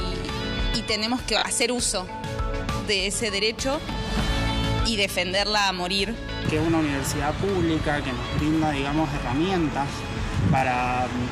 y tenemos que hacer uso de ese derecho y defenderla a morir. Que es una universidad pública que nos brinda, digamos, herramientas para